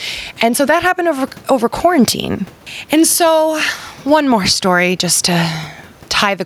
And so that happened over over quarantine. And so one more story just to tie the